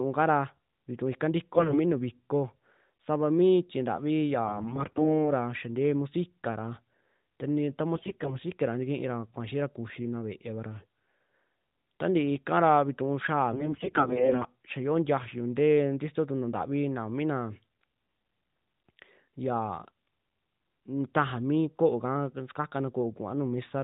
ñu'un kara, vituu ika ntikoona mi nuu viko, sava mi tie ntavi ya marton ra xiaa ntee musicara tantee taa musica, musica ra ntikiira kua xiira kuxiina ve'evara tantii ika raa vituu xiaa mi musica ve'e ra xaa xio ntiayu, ntee listo tu na natavi na mina yaa un taja mi ko'ka sukaka ko'o kua nuju mesara